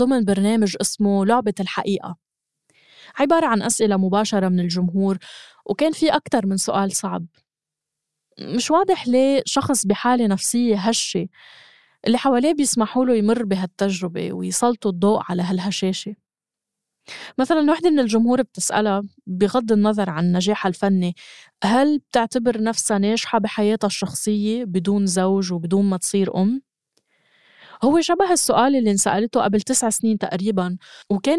ضمن برنامج اسمه لعبة الحقيقة عبارة عن أسئلة مباشرة من الجمهور وكان في أكثر من سؤال صعب مش واضح ليه شخص بحالة نفسية هشة اللي حواليه بيسمحوا له يمر بهالتجربة ويسلطوا الضوء على هالهشاشة مثلا وحدة من الجمهور بتسألها بغض النظر عن نجاحها الفني هل بتعتبر نفسها ناجحة بحياتها الشخصية بدون زوج وبدون ما تصير أم؟ هو شبه السؤال اللي انسألته قبل تسع سنين تقريبا وكانت